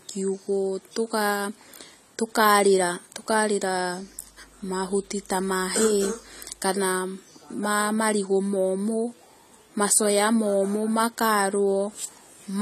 kiũgũ, tũkarĩra, tũkarĩra mahuti ta ma hay, kana ma marigũ mũmũ, macoya mũmũ makarwo.